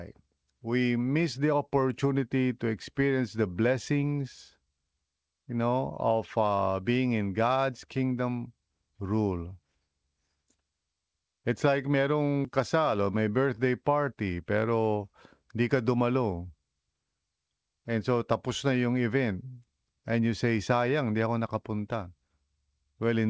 we miss the opportunity to experience the blessings, you know, of uh, being in God's kingdom rule. It's like merong kasal o may birthday party pero Hindi ka dumalo. And so, tapos na yung event. And you say, sayang, hindi ako nakapunta. Well,